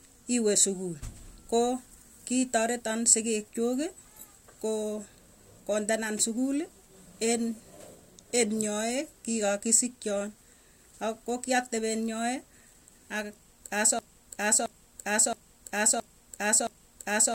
iwe sukul. Ko kitaretan sikik chuk. ko kondanan sukul en enyoe ki kikasichon ak kokiaktebenyoe ak asomanen